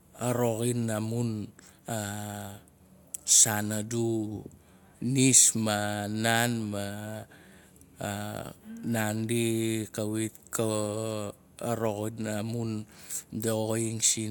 roxin amun saan adu nis ma naan, ma naandi kawit ko roxin amun daxaing sina.